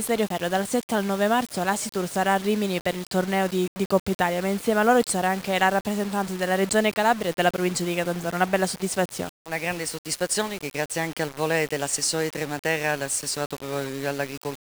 Commissario Ferro, dal 7 al 9 marzo l'Asitur sarà a Rimini per il torneo di, di, Coppa Italia, ma insieme a loro ci sarà anche la rappresentante della Regione Calabria e della provincia di Catanzaro, una bella soddisfazione. Una grande soddisfazione che grazie anche al volere dell'assessore di Trematerra, l'assessorato all'agricoltura